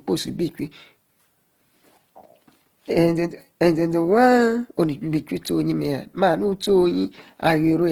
exposi bi' tchui enzeze, enzeze waa in Achui utchionyi me'ya,